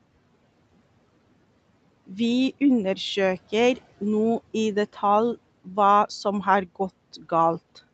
- Vi undersøker nå i detalj hva som har gått galt.